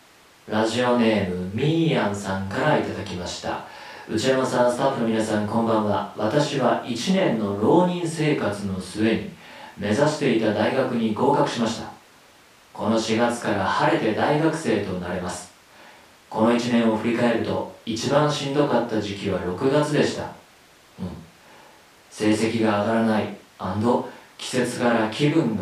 ラジオネーム、ミーやンさんからいただきました。内山さん、スタッフの皆さん、こんばんは。私は1年の浪人生活の末に、目指していた大学に合格しました。この4月から晴れて大学生となれます。この1年を振り返ると、一番しんどかった時期は6月でした。うん。成績が上がらない、季節から気分